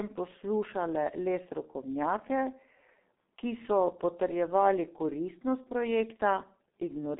poslušale le strokovnjake, ki so potrjevali koristnost projekta,